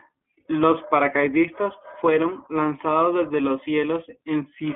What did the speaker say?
Los paracaidistas fueron lanzados desde los cielos en